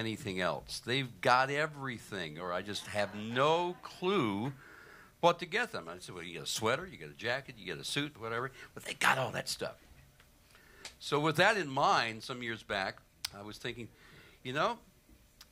anything else? They've got everything, or I just have no clue what to get them. I said, well, you get a sweater, you get a jacket, you get a suit, whatever, but they got all that stuff. So, with that in mind, some years back, I was thinking, you know,